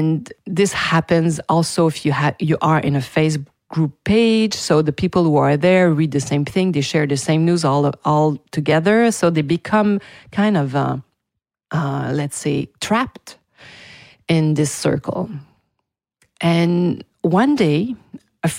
And this happens also if you have you are in a Facebook group page. So the people who are there read the same thing, they share the same news all all together. So they become kind of uh, uh, let's say trapped in this circle. And one day a